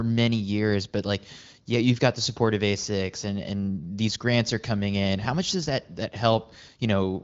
many years but like yeah you've got the support of asics and and these grants are coming in how much does that that help you know